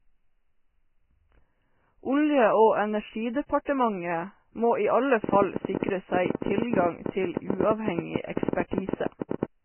Olje- og energidepartementet må i alle fall sikre seg tilgang til uavhengig ekspertise.